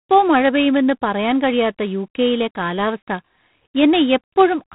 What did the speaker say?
എപ്പോ മഴ പെയ്യുമെന്ന് പറയാൻ കഴിയാത്ത യു.കെ.യിലെ കാലാവസ്ഥ എന്നെ എപ്പോഴും